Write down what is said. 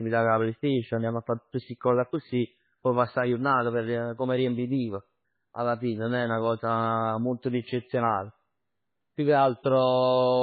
scimità cu 'a playstation, jamm 'a fa tutt sti cos accussì, p' fa passà 'a jurnat, per come riempitivo. Alla fine non è una cosa molto di eccezionale. Più che altro